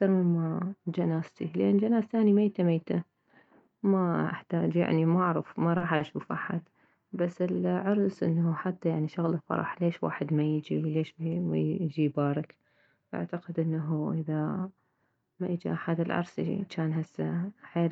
مما جنازتي لان جنازتي اني ميتة ميتة ما احتاج يعني ما اعرف ما راح اشوف احد بس العرس انه شغلة فرح ليش واحد ما يجي وليش ما يجي يبارك اعتقد انه اذا ما اجى احد لعرسي جان هسه حيل